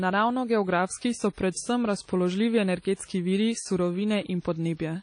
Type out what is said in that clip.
Naravnogeografski so predvsem razpoložljivi energetski viri, surovine in podnebje.